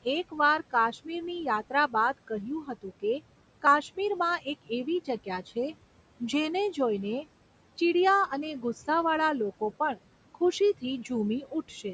એક વાર કાશ્મીરની યાત્રા બાદ કહ્યું હતું કે કાશ્મીરમાં એક એવી જગ્યા છે જેને જોઈને ચીડિયા અને ગુસ્સાવાળા લોકો પણ ખુશીથી ઝૂમી ઉઠશે.